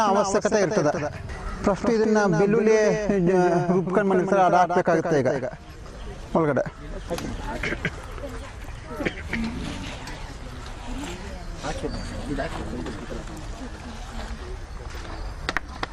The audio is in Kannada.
ಅವಶ್ಯಕತೆ ಇರ್ತದೆ ಫಸ್ಟ್ ಇದನ್ನು ಬೆಳ್ಳುಳ್ಳಿ ರುಬ್ಕೊಂಡು ಬಂದಿರ್ತಾರೆ ಅದು ಹಾಕ್ಬೇಕಾಗುತ್ತೆ ಈಗ ಒಳಗಡೆ